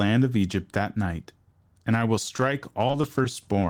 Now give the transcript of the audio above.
land of Egypt that night, and I will strike all the firstborn